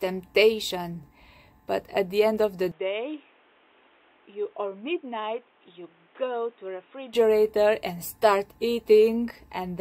temptation. But at the end of the day, you or midnight, you go to refrigerator and start eating and